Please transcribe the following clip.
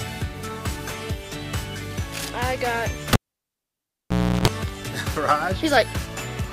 I got Raj? He's like...